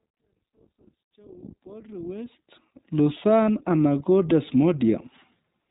protein sources cheu poultry waste, Lucerne anan ko Desmodium